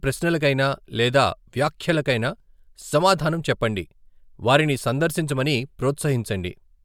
ప్రశ్నలకైనా లేదా వ్యాఖ్యలకైనా సమాధానం చెప్పండి, వారిని సందర్శించమని ప్రోత్సహించండి.